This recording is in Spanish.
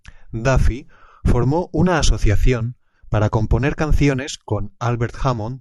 Duffy formó una asociación para componer canciones con Albert Hammond